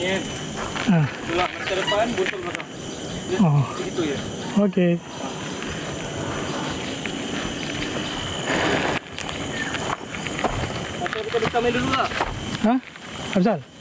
Ah. Oh. Okey. Lah. Ha? Afzal?